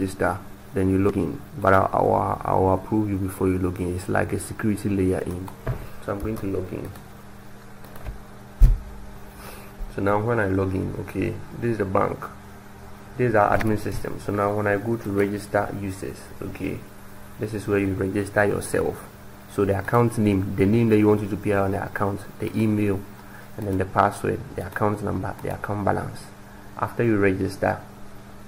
register then you log in but I'll, I'll, I'll approve you before you log in it's like a security layer in so I'm going to log in so now when I log in okay this is the bank this is our admin system so now when I go to register users okay this is where you register yourself so the account name the name that you want to appear on the account the email and then the password the account number the account balance after you register